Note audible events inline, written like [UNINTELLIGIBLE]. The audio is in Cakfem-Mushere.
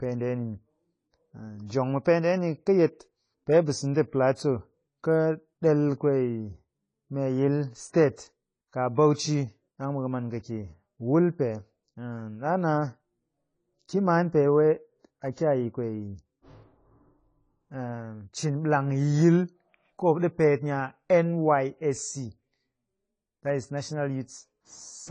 pee ndeeni. [HESITATION] jong mu pee ndeeni, ka yet pee bise nde plateau, ka ɗel kwee mee yil, state kaa bauchi ɗang ka man kɨ ki wul pee. [HESITATION] ɗaa naa ki maan pee [UNINTELLIGIBLE] a ki yi kwee [HESITATION] cin ɓilang yi yil ku mop ɗi peet ni a nysc. That is national youth